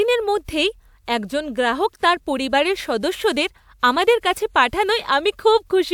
মধ্যেই একজন গ্রাহক তাঁর পরিবারের সদস্যদের আমাদের কাছে পাঠানোয় আমি খুব খুশি